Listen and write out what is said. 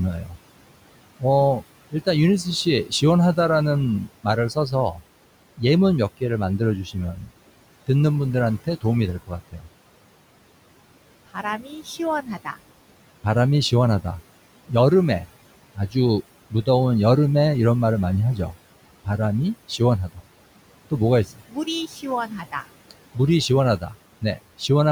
단어예요. 어, 일단 유니스 씨 시원하다라는 말을 써서 예문 몇 개를 만들어 주시면 듣는 분들한테 도움이 될 것 같아요. 바람이 시원하다. 바람이 시원하다. 여름에 아주 무더운 여름에 이런 말을 많이 하죠. 바람이 시원하다. 또 뭐가 있어요? 물이 시원하다. 물이 시원하다. 네. 시원한